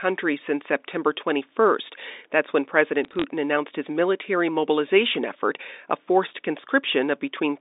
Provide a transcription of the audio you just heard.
country since September 21st. That's when President Putin announced his military mobilization effort, a forced conscription of between